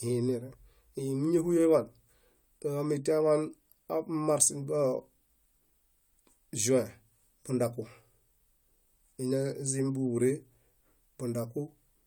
ihinireŋ. Íhimiñahuyeḃaan, teomitiaḃaan mars boo ĵuẽ, bundaku. Íi nézinibuḃuree bundaku